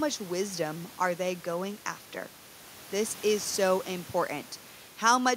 much wisdom are they going after? This is so important. How much